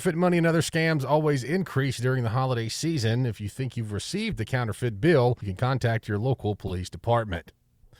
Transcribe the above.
money and other scams always increase during the holiday season. If you think you've received the counterfeit bill, you can contact your local police department.